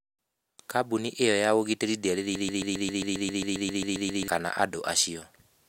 Kambuni ĩyo ya ũgitĩri ndĩarĩrĩirie kana andũ acio.